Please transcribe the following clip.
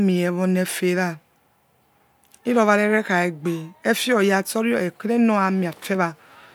onepra inowa rerekhagbe efeorase ryokhokerenorg miapewa